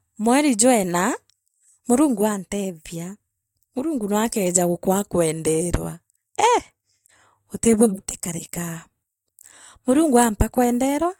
gukwaa kwenderwa ii gutibuo butikarikaa Murungu aamba kwenderwa